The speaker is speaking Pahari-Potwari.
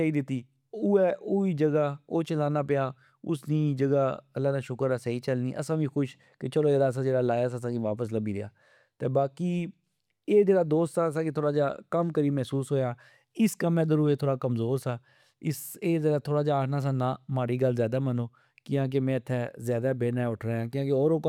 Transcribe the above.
چائی دتی اوے او ای جگہ او چلانا پیا اسنی جگہ اللہ نا شکر آ سہی چلنی ،اسا وی خوش کہ چلو یرا اسا جیڑا لایا سا اسا کی واپس لبی ریا تہ باقی ،اے جیڑا دوست سا اسا کی کم کری مہسوس ہویا ۔اس کمہ درو اے تھوڑا کمزور سا ،اے جیڑا تھوڑا آکھنا سا کہ نا ماڑی گل ذئدہ منو کیاکہ مین اتھہ زئدہ بینا اٹھنا کیاکہ ہور او